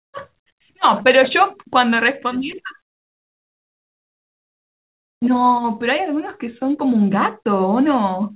No, pero yo cuando respondí eso. No, pero hay algunos que son como un gato, ¿o no?